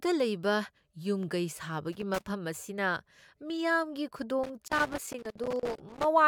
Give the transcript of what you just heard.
ꯂꯩꯕ ꯌꯨꯝ ꯀꯩ ꯁꯥꯕꯒꯤ ꯃꯐꯝ ꯑꯁꯤꯅ ꯃꯤꯌꯥꯝꯒꯤ ꯈꯨꯗꯣꯡꯆꯥꯕꯁꯤꯡ ꯑꯗꯨ ꯃꯋꯥ